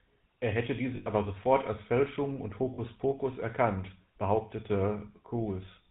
Er hätte diese aber sofort als Fälschungen und Hokuspokus erkannt, behauptete Coues.